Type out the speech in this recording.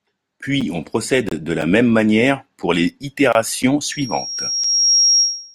Puis, on procède de la même manière pour les itérations suivantes.